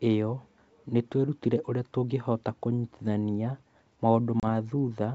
ĩyo nĩ twerutire ũrĩa tũngĩhota kũnyitithania maũndũ ma thutha